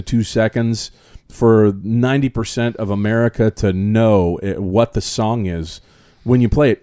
two seconds for ninety percent of America to know it, what the song is when you play it,